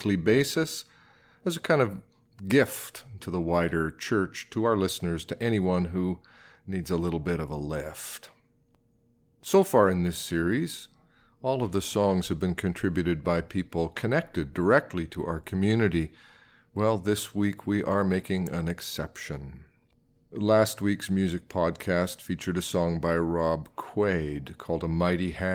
basis as a kind of gift to the wider church, to our listeners, to anyone who needs a little bit of a lift. So far in this series, all of the songs have been contributed by people connected directly to our community. Well, this week we are making an exception. Last week's music podcast featured a song by Rob Quaid called A Mighty